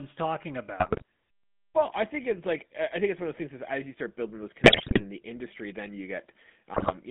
talking about? Well, I think it's like I think it's one of those things is as you start building those connections in the industry, then you get, um, you